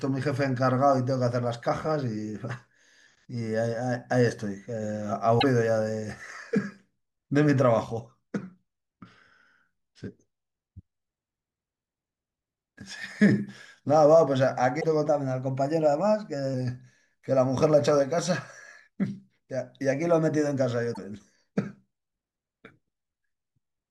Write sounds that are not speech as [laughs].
mi jefe encargado y tengo que hacer las cajas y... [laughs] Y ahí, ahí- ahí estoy, eh, aburrido ya de, [laughs] de mi trabajo. Sí. [laughs] Nada, va, pues a- aquí tengo también al compañero además, que, que la mujer la ha echado de casa [laughs] y a- y aquí lo he metido en casa yo también.